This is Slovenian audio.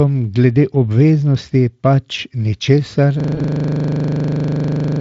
glede obveznosti pač ničesar